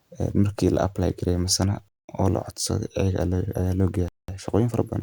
mirki la apply kirey masana oo loo codsaday eegga loo looginayay. Shaqooyin farbadan